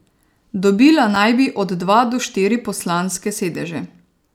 Dobila naj bi od dva do štiri poslanske sedeže.